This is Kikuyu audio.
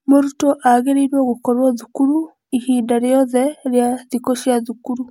Mũrutwo agĩrĩirwo gũkorwo thukuru ihinda rĩothe rĩa thikũ cia thukuru.